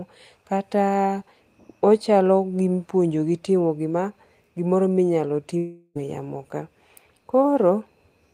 kata ochalo gima ipuonjogi timo gima gimoro ma inyalo time yamo kae. Koro